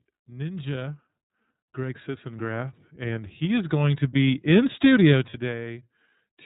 ninja Greg Sisengrath, and he is going to be in studio today